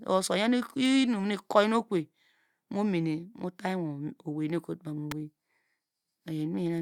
uso oyan inum nu ikoyinokove momene moutany wo uwei nu ekotuma mu owei iyor inum nu miyan